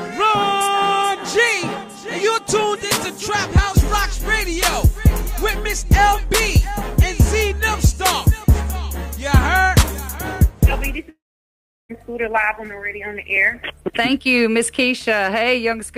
Young Scooter live and already on the air. Thank you, Miss Keisha. Hey, Young